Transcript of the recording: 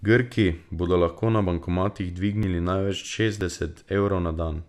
Grki bodo lahko na bankomatih dvignili največ šestdeset evrov na dan.